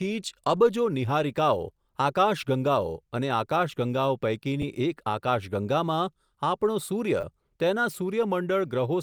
જ, અબજો નિહારિકાઓ, આકાશ ગંગાઓ, અને આકાશગંગાઓ પૈકીની એક આકાશગંગામાં, આપણો સૂર્ય તેના સૂર્યમંડળ ગ્રહો